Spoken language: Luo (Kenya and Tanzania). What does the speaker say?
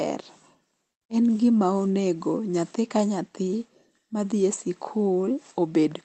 En gima onego nyathi ka nyathi madhi e skul Obed